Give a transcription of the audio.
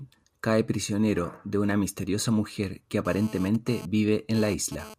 cae prisionero de una misteriosa mujer que aparentemente vive en la Isla.